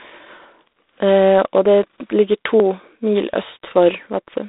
Og det er ligger to mil øst for Vadsø.